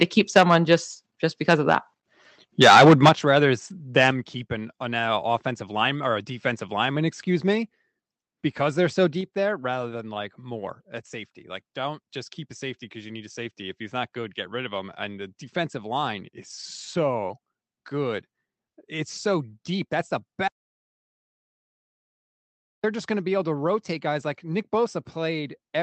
to keep someone just just because of that. Yeah, I would much rather them keep an an uh, offensive line or a defensive lineman, excuse me, because they're so deep there, rather than like more at safety. Like, don't just keep a safety because you need a safety. If he's not good, get rid of him. And the defensive line is so good. It's so deep. That's the best they're just going to be able to rotate guys like Nick Bosa played